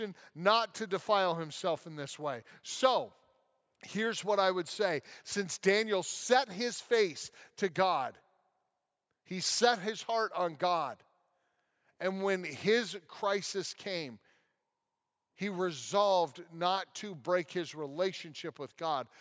not to defile himself in this way. So, Here's what I would say since Daniel set his face to God, he set his heart on God. And when his crisis came, he resolved not to break his relationship with God